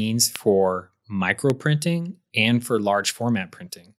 for micro printing and for large format printing.